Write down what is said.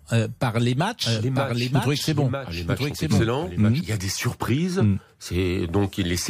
euh, par les matchs. Les matchs. Vous trouvez que c'est bon ah, Les matchs sont excellents. Mm. Mm. Il y a des surprises. Mm. C'est donc les